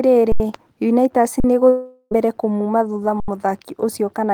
nĩriri, Unaitas nĩĩgũthiĩ nambere kũmuma thutha mũthaki ũcio kana